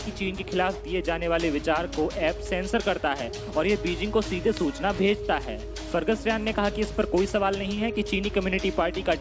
कि चीन के खिलाफ दिए जाने वाले विचार को ऐप सेंसर करता है और ये बीजिंग को सीधे सूचना भेजता है स्वर्गस्यान ने कहा कि इस पर कोई सवाल नहीं है कि चीनी कम्युनिटी पार्टी का